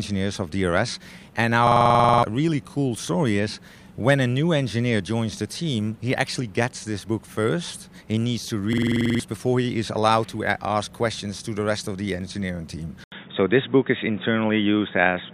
engineers of DRS. And our really cool story is when a new engineer joins the team, he actually gets this book first. He needs to read first before he is allowed to ask questions to the rest of the engineering team. So this book is internally used as